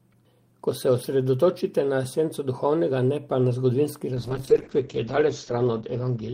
Ko se osredotočite na esenco duhovnega, ne pa na zgodovinski razvoj Cerkve, ki je daleč stran od Evangelija.